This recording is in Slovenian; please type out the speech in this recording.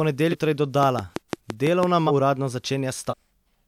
ponedeljek zjutraj dodala: "Delovna uradno začenja